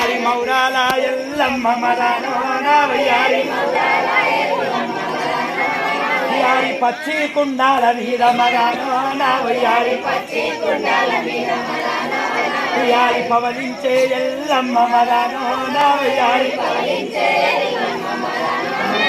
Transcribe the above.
యాలి మౌరాల ఎల్లమ్మ మదానో నావయాలి మౌరాల ఒయ్యారి పచ్చి కుండాల మీద మగానో నా ఒయ్యారి పచ్చి కుండాల మీద మగానో ఒయ్యారి పవలించే ఎల్లమ్మ మగానో నా ఒయ్యారి పవలించే